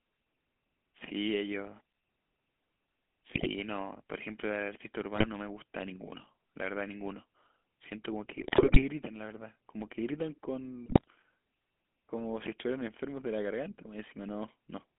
Sí, ellos, sí, no, por ejemplo, del artista urbano no me gusta ninguno, la verdad, ninguno. Siento como que puro que gritan, la verdad, como que gritan con, como si estuvieran enfermos de la garganta, más encima, no, no.